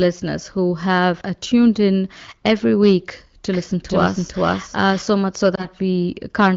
listeners, who have tuned in every week to listen to us, uh, so much so that we currently